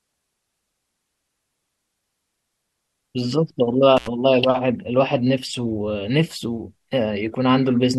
بالظبط والله والله الواحد الواحد نفسه آه، نفسه آه، يكون عنده البيزنس